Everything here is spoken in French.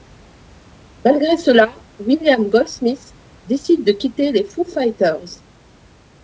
Malgré cela, William Goldsmith décide de quitter les Foo Fighters.